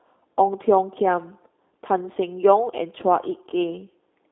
Ong Tiong Khiam Tan Seng Yong and Chua Ek Kay